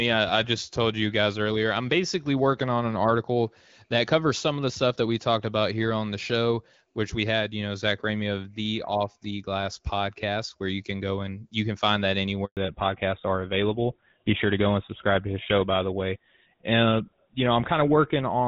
me, I, I, just told you guys earlier, I'm basically working on an article that covers some of the stuff that we talked about here on the show, which we had, you know, Zach Ramey of the Off the Glass podcast, where you can go and you can find that anywhere that podcasts are available. Be sure to go and subscribe to his show, by the way. Uh, you know, I'm kind of working